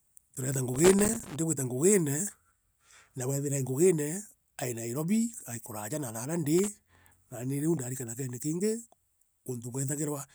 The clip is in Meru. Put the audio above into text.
tureeta ngugine nawe eethira e ngugine ai Nairobi e kuraaja na nara ndi nani riu ndaari kithukene kingi untu kwethagia